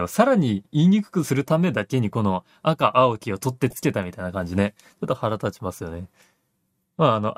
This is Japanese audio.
をさらに言いにくくするためだけにこの赤青黄を取ってつけたみたいな感じね。ちょっと腹立ちますよね。まああの